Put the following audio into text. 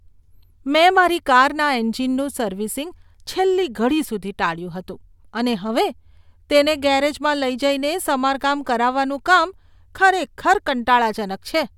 મેં મારી કારના એન્જિનનું સર્વિસિંગ છેલ્લી ઘડી સુધી ટાળ્યું હતું અને હવે તેને ગેરેજમાં લઈ જઈને સમારકામ કરાવવાનું કામ ખરેખર કંટાળાજનક છે.